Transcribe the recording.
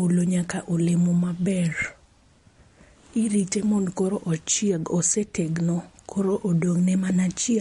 nyaka olemo ma ber irito mond koro ochieg ,osetegno koro odong' ne mana chiek